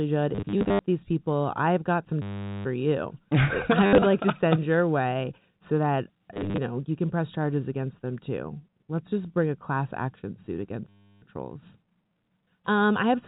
Judd. If you get these people, I've got some for you. I would like to send your way so that you know you can press charges against them too. Let's just bring a class action suit against trolls. Um, I have some